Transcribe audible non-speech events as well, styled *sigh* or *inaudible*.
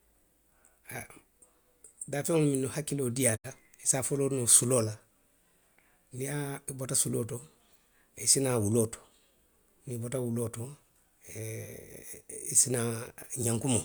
daafeŋolu minnu hakkiloo diiyaata, nse a foloo noo suloo la, niŋ a bota suloo to, i si naa wuloo to. niŋ i bota wuloo to, *hesitation* i si naa ňankumoo.